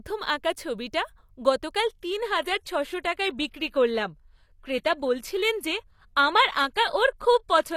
প্রথম আঁকা ছবিটা গতকাল তিন হাজার ছশো টাকায় বিক্রি করলাম। ক্রেতা বলছিলেন যে আমার আঁকা ওঁর খুব পছন্দ